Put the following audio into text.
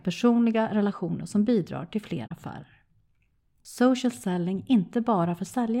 personliga relationer som bidrar till fler affärer. Social selling inte bara för säljare.